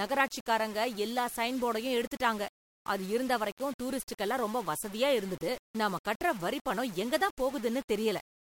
நகராட்சிக்காரங்க எல்லா சைன் போடையும் எடுத்துட்டாங்க, அது இருந்த வரைக்கும் டூரிஸ்டுக்கெல்லாம் ரொம்ப வசதியா இருந்தது. நம்ம கட்டற வரிப் பணம் எங்க தான் போகுதுன்னு தெரியல